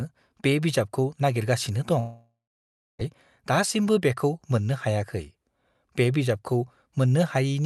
बे बिजाबखौ नागिरगासिनो दं, दासिमबो बेखौ मोन्नो हायाखै। बे बिजाबखौ मोननो हायैनि